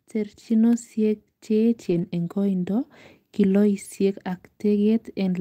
terchinosiek Cheechen en koindo, kiloisiek ak teget en